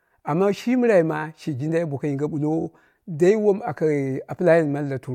amma shi mɨra mi shi jindai boko yinge ɓullo dai aka applyinh mani la torra